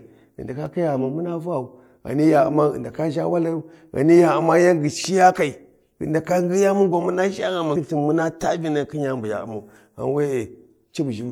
ghi ndaka khiya ghaman muna vaghau, ghani ya uma, ghi ndaka ʒha walayu, gani ya U’ma yan gyishiyakai, ghi ndaka ngingiya mun ʒha ghaman khin lthin muna ta Vinahi khin yani bu ya umau, ghan we’e cabu ʒhu